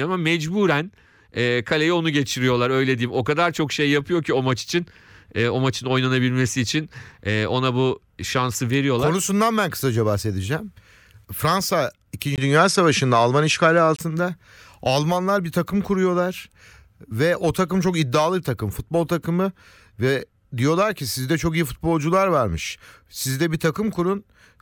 ama mecburen e, kaleye onu geçiriyorlar öyle diyeyim. O kadar çok şey yapıyor ki o maç için e, o maçın oynanabilmesi için e, ona bu şansı veriyorlar. Konusundan ben kısaca bahsedeceğim. Fransa 2. Dünya Savaşı'nda Alman işgali altında Almanlar bir takım kuruyorlar ve o takım çok iddialı bir takım futbol takımı ve diyorlar ki sizde çok iyi futbolcular varmış. Sizde bir takım kurun.